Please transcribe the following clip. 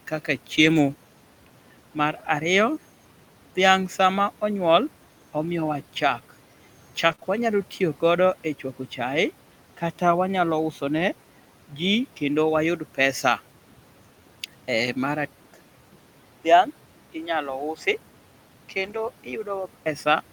kaka chiemo. Mar ariyo, dhiang' sama onyuol omiyowa chak. Chak wanyalo tiyogodo e chwako chae kata wanyalo uso ne ji kendo wayud pesa. Mar adek, dhiang' inyalo usi kendo iyudogo pesa